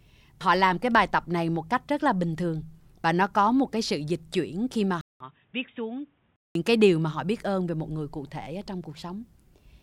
họ làm cái bài tập này một cách rất là bình thường và nó có một cái sự dịch chuyển khi mà họ viết xuống những cái điều mà họ biết ơn về một người cụ thể ở trong cuộc sống